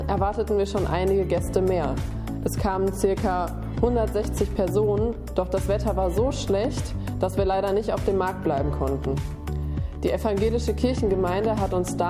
erwarteten wir schon einige Gäste mehr. Es kamen circa 160 Personen, doch das Wetter war so schlecht, dass wir leider nicht auf dem Markt bleiben konnten. Die evangelische Kirchengemeinde hat uns